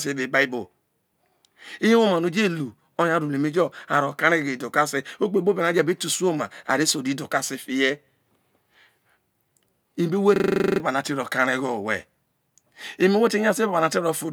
evao ebiabol ewoma no oje lu aro karegholo idokase ogbe kpobo no a je be ta usioma are se ode idoka fiye eme wo ba a te ro kareghoho owhe eme wo te nya se be no a te ro fo